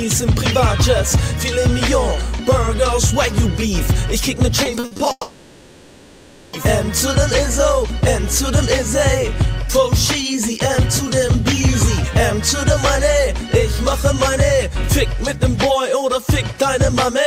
Mies in Privatjets. Viele Millionen, Burgers, Wagyu Beef. Ich krieg ne Chain per Post, M zu den Izzo, M zu den Izzy, Pro Cheesy, M zu den Beezy, M zu den Money, ich mache Money. Fick mit dem Boy oder fick deine Mame.